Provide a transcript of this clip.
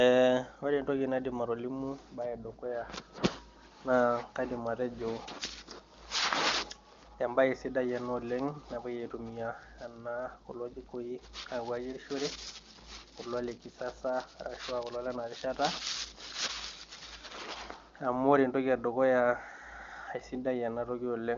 Ee orenentoki naidim atolimu embae edukuya na kaidim atejo embae sidai ena oleng napuoi aitumia ena kulo jikoi apuo ayerishore kulo le kisasa ashu a kulo lenarishata, amu ore entoki edukuya kesidai ena oleng